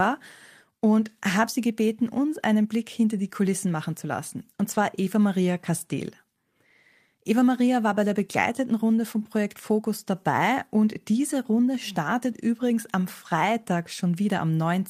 war und habe sie gebeten, uns einen Blick hinter die Kulissen machen zu lassen. Und zwar Eva Maria Castell. Eva Maria war bei der begleiteten Runde vom Projekt Focus dabei und diese Runde startet übrigens am Freitag schon wieder am 19.